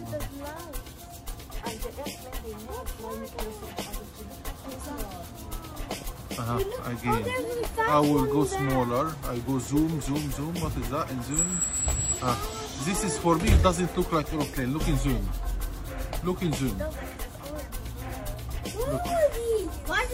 the And the airplane they uh -huh, again, I will go smaller. I go zoom, zoom, zoom. What is that? And zoom. Ah, this is for me. It doesn't look like airplane. Look in zoom. Look in zoom. Look.